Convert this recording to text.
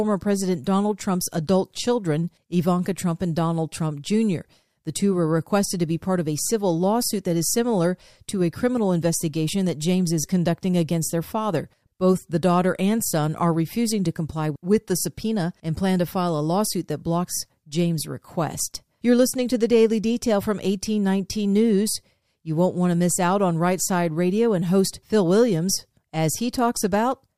former President Donald Trump's adult children, Ivanka Trump and Donald Trump Jr. The two were requested to be part of a civil lawsuit that is similar to a criminal investigation that James is conducting against their father. Both the daughter and son are refusing to comply with the subpoena and plan to file a lawsuit that blocks James' request. You're listening to the Daily Detail from 1819 News. You won't want to miss out on Right Side Radio and host Phil Williams as he talks about